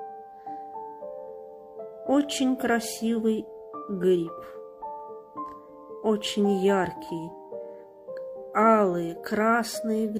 Очень красивый гриб. Очень яркий. Алые, красные